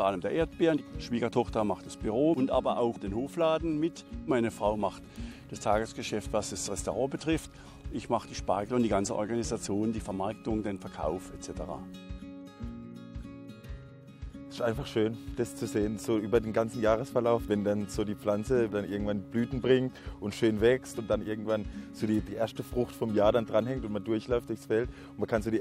allem der Erdbeeren. Die Schwiegertochter macht das Büro und aber auch den Hofladen mit. Meine Frau macht das Tagesgeschäft, was das Restaurant betrifft. Ich mache die Spargel und die ganze Organisation, die Vermarktung, den Verkauf etc. Es ist einfach schön, das zu sehen, so über den ganzen Jahresverlauf, wenn dann so die Pflanze dann irgendwann Blüten bringt und schön wächst und dann irgendwann so die, die erste Frucht vom Jahr dann dranhängt und man durchläuft durchs Feld und man kann so die